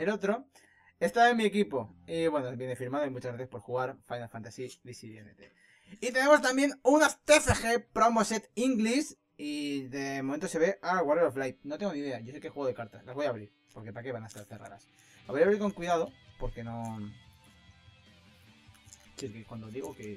el otro, estaba en mi equipo. Y bueno, viene firmado y muchas gracias por jugar Final Fantasy DCDNT. Y tenemos también unas TCG Promo Set English. Y de momento se ve a Warrior of Light. No tengo ni idea, yo sé que juego de cartas. Las voy a abrir. Porque ¿para qué van a estar cerradas? voy a abrir con cuidado, porque no... es que cuando digo que